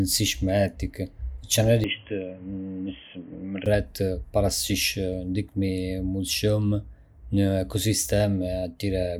rëndësishme etike, veçanërisht nëse merret parasysh ndikimi i mundshëm në ekosistemin e atyre